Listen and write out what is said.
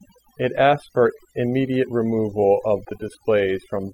It asks for immediate removal of the displays from